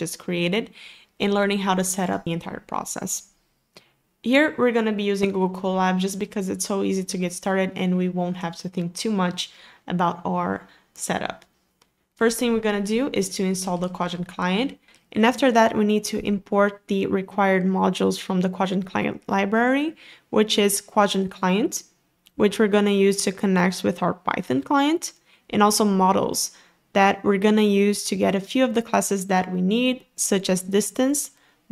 just created and learning how to set up the entire process. Here, we're going to be using Google Colab just because it's so easy to get started and we won't have to think too much about our setup. First thing we're going to do is to install the Qdrant client. And after that, we need to import the required modules from the Qdrant client library, which is Qdrant client, which we're going to use to connect with our Python client and also models that we're going to use to get a few of the classes that we need, such as distance,